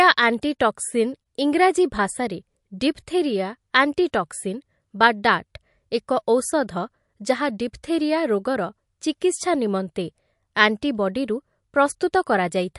antitoxin ଇଂରାଜୀ ଭାଷାରେ diphtheria antitoxin ବା ଡାଟ୍ ଏକ ଔଷଧ ଯାହା ଡିଫ୍‌ଥେରିଆ ରୋଗର ଚିକିତ୍ସା ନିମନ୍ତେ ଆଣ୍ଟିବଡିରୁ ପ୍ରସ୍ତୁତ କରାଯାଇଥାଏ